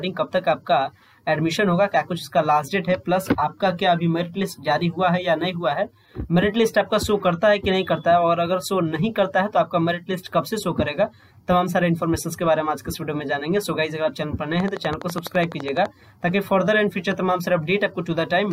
कब तक आपका एडमिशन होगा क्या कुछ इसका लास्ट डेट है प्लस आपका क्या अभी मेरिट लिस्ट जारी हुआ है या नहीं हुआ है मेरिट लिस्ट आपका शो करता है कि नहीं करता है और अगर शो नहीं करता है तो आपका मेरिट लिस्ट कब से शो करेगा तमाम सारे इन्फॉर्मेशन के बारे में आज के इस वीडियो में जानेंगे सो गाइज अगर आप चैनल पर नए हैं तो चैनल को सब्सक्राइब कीजिएगा ताकि फर्दर एंड फ्यूचर तमाम सारे अपडेट आपको टू द टाइम